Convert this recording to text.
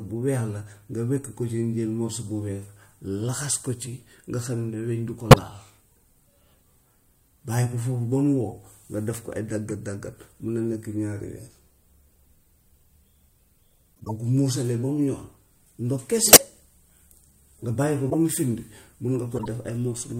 bu weex la nga wékk ko ci dem jël morso bu weex laxas ko ci, nga xam ne weñ du ko laal. Bàyyi ko foofu ba mu wow nga def ko ay dagg daggat mun na nekk ñaari weer. Boo ko muusalee ba mu ñor ndox kese, nga bàyyi ko mu fendi mun nga ko def ay morso